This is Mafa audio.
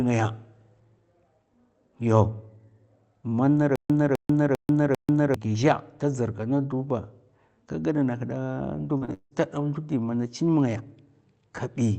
ngaya yaw, man nara ngidè zhè ta dzizarka naw t'hu ba, ka gadana hda ndu ngai a mana chin m'ngaya kabi